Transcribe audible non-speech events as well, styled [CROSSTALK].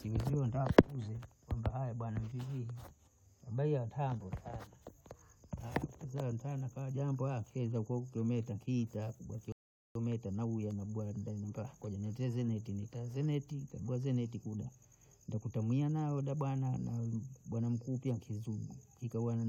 uzio ndafuze, kwamba haya bwana nipigie, habayi ya tango [NOISE] kuze ntana kajomba, keza huko kemeta kita, ubwa kemeta mauya na bwali ndanyumba koja neteza niti, ntaeza neti tagwaza neti kuda, ntakuta mnyama haoda bana naoli bwana mkuu pia akiuzu ikawa